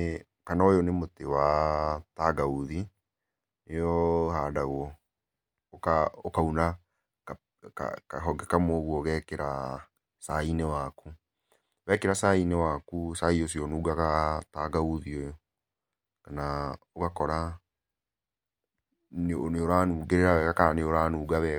kana ũyũ nĩ mũtĩ wa kangauthi, ũrĩa ũhandagwo ũkauna kahonge kamwe ũguo ũgekĩra cai-inĩ waku. Wekĩra cai-inĩ waku cai ũcio ũnungaga kangauthi ũyũ, kana ũgakora nĩũranungĩrĩra wega kana nĩũranunga wega